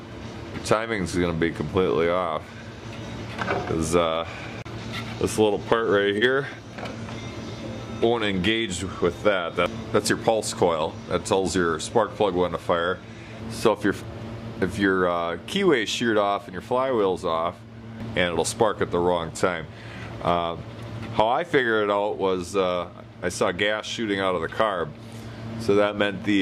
your timing's going to be completely off. Because uh, this little part right here, won't engage with that. that. That's your pulse coil. That tells your spark plug when to fire. So if your if your uh, keyway is sheared off and your flywheel's off, and it'll spark at the wrong time. Uh, how I figured it out was uh, I saw gas shooting out of the carb, so that meant the